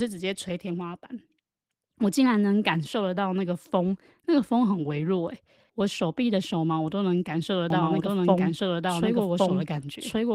是直接吹天花板。我竟然能感受得到那个风，那个风很微弱诶，我手臂的手毛我都能感受得到那个风吹过我手的感觉，